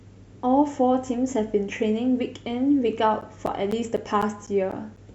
all four teams have been training week in week out for at least the past year